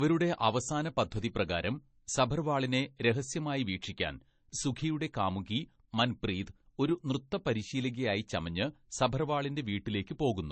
അവരുടെ അവസാന പദ്ധതി പ്രകാരം, സഭർവാളിനെ രഹസ്യമായി വീക്ഷിക്കാൻ സുഖിയുടെ കാമുകി മൻപ്രീത് ഒരു നൃത്ത പരിശീലകയായി ചമഞ്ഞ് സഭർവാളിൻ്റെ വീട്ടിലേക്ക് പോകുന്നു.